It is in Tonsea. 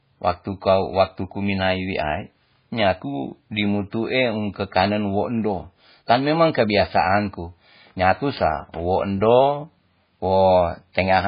waktu kau waktu ku wina wi ai nyaku dimutu en kekanen wo endo tan memang kebiasaan ku nyaku sa wo endo wo tenga